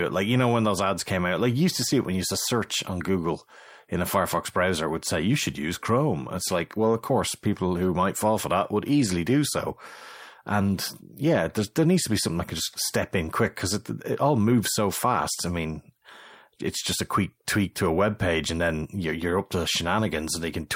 it. Like, you know, when those ads came out, like you used to see it when you used to search on Google in a Firefox browser would say, you should use Chrome. It's like, well, of course, people who might fall for that would easily do so. And yeah, there needs to be something that can just step in quick because it, it all moves so fast. I mean, it's just a quick tweak to a web page and then you're, you're up to shenanigans and they can